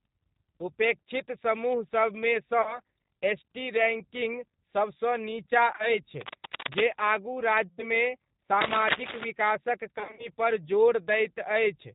उपेक्षित समूहसबमे सँ, एसटी रैङ्किङ्ग सबसँ नीचाँ अछि, जे आगू राज्यमे सामाजिक विकासक कमीपर जोर दैत अछि।